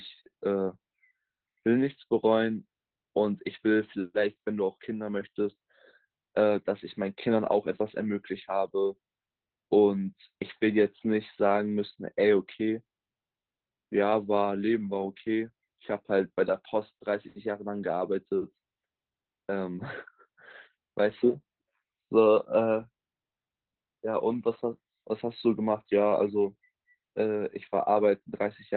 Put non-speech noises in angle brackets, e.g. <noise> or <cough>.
ich äh, will nichts bereuen und ich will vielleicht, wenn du auch Kinder möchtest, äh, dass ich meinen Kindern auch etwas ermöglicht habe. Und ich will jetzt nicht sagen müssen, ey, okay, ja, war, Leben war okay. Ich habe halt bei der Post 30 Jahre lang gearbeitet. Ähm, <laughs> weißt du? So, äh, ja, und was hast, was hast du gemacht? Ja, also Äh, ich war arbeiten 30